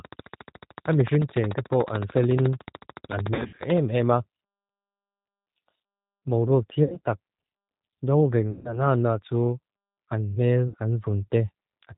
A mi xin tseng kapo an felin, an mèl tra eem eem a. Bò ròk tìang ttak non rìng na na tsu, an mèl an vùn te. A